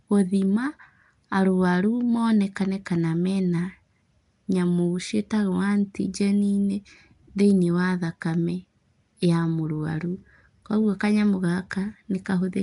gũthima arũaru moonekane kana mena nyamũ ciĩtagwo antigeni thĩniĩ wa thakame ya mũrũaru. Kwoguo kanyamũ gaka nĩ